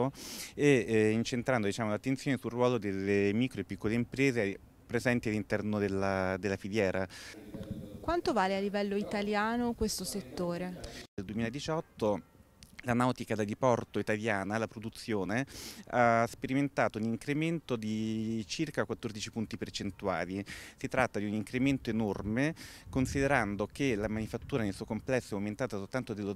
e eh, incentrando diciamo, l'attenzione sul ruolo delle micro e piccole imprese presenti all'interno della, della filiera. Quanto vale a livello italiano questo settore? Nel 2018 la nautica da diporto italiana, la produzione, ha sperimentato un incremento di circa 14 punti percentuali. Si tratta di un incremento enorme considerando che la manifattura nel suo complesso è aumentata soltanto dello